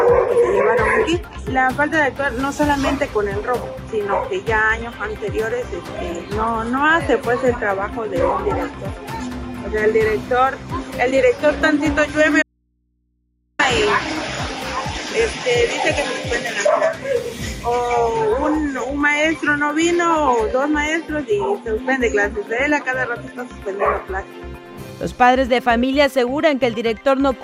se llevaron aquí. La falta de actuar no solamente con el robo, sino que ya años anteriores este, no, hace pues el trabajo de un director. O sea, el director, el director tantito llueve y este, dice que suspende la clase. O uno maestro no vino dos maestros y se suspende clases. Él a cada rato está suspendiendo clases. Los padres de familia aseguran que el director no